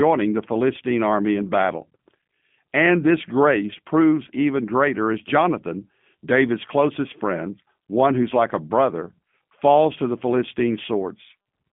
joining the Philistine army in battle. And this grace proves even greater as Jonathan, David's closest friend, one who's like a brother, falls to the Philistine swords.